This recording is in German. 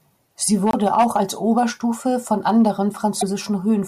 Sie wurde auch als Oberstufe von anderen französischen